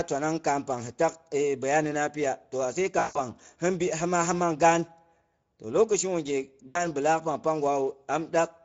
twaanang kaam pang hi tak e bayani na. piya. To atse pang hinbi himla hin nang gaan. Toh lokashigwu nghe gaan bilaakg pang, pangwa wu am dak